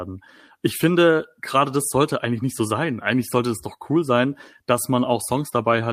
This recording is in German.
werden. Ich finde, gerade das sollte eigentlich nicht so sein. Eigentlich sollte es doch cool sein, dass man auch Songs dabei